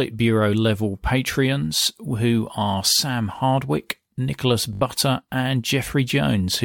Politburo level Patreons, who are Sam Hardwick, Nicholas Butter, and Jeffrey Jones,